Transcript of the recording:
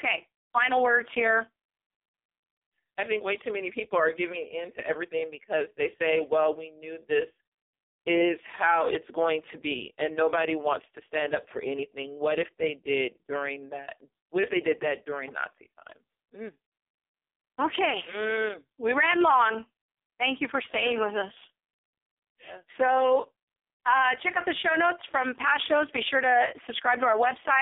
Okay, final words here. I think way too many people are giving in to everything because they say, well, we knew this is how it's going to be and nobody wants to stand up for anything what if they did during that what if they did that during nazi times mm. okay mm. we ran long thank you for staying yes. with us yeah. so uh, check out the show notes from past shows be sure to subscribe to our website